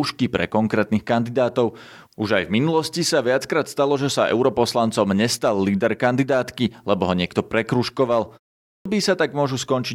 krúžky pre konkrétnych kandidátov. Už aj v minulosti sa viackrát stalo, že sa europoslancom nestal líder kandidátky, lebo ho niekto prekružkoval. Voľby sa tak môžu skončiť